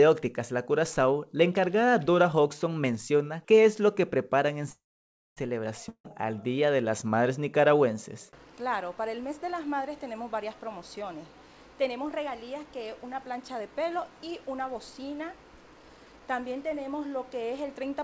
Ópticas La Curazao, la encargada Dora Hodgson menciona qué es lo que preparan en celebración al Día de las Madres Nicaragüenses. Claro, para el mes de las madres tenemos varias promociones. Tenemos regalías que es una plancha de pelo y una bocina también tenemos lo que es el